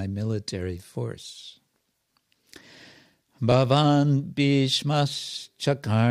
military force. Bhavan Bhishmascha